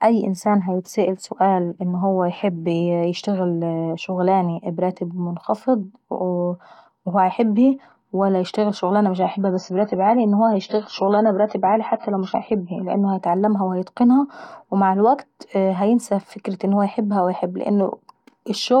أي انسان هيتسأل سؤال ان هو هيحب يشتغل شغلانة براتب هو بيحبها براتب منخفض ولا يشتغل شغلانة مش بيحبها براتب عالي هيختار الرابت العالي حتى لو مش بيحبها. لأنه هيتعلمها وهيتقنها ومع الوكت هينسى فكرة ان هو هيحبها او لا، الشغل